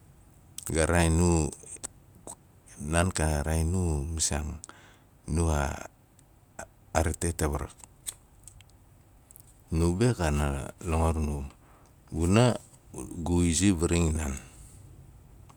Ka raaen nu, naan ka raaen nu misiaang nu a rate tawarak nu be kana longor na, vuna gu izi varing naan